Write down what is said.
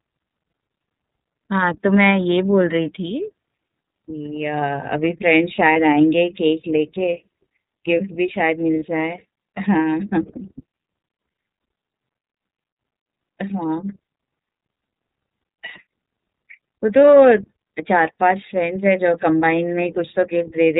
हाँ तो मैं ये बोल रही थी कि अ, अभी फ्रेंड शायद आएंगे केक लेके गिफ्ट भी शायद मिल जाए हाँ हाँ वो तो चार पांच फ्रेंड्स है जो कंबाइन में कुछ तो गिफ्ट दे